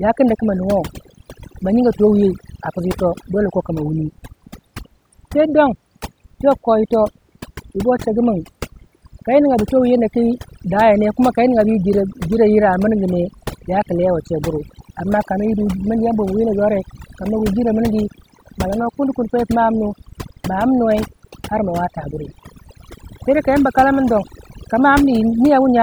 ya kinda ku ma nigiwau ma gyiga towii a pisu yitoh kokama wuni perdon yokko yito yibo chek min kayi nigabu towii yadda ki daya ne kuma kai nigabu yi jirai ne yaku lewai cheburu amma kama wuri manni yamba mo wino gawure ka ma rujirai mirgi menenuwei kundi kundi pero pumo amnu ma amnuwei ar ma wata buri pero ka yamba kallamin don kama amni yi niya yi niya wu